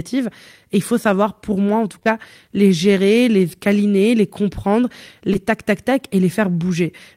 négatives. Et il faut savoir, pour moi en tout cas, les gérer, les câliner, les comprendre, les tac-tac-tac et les faire bouger.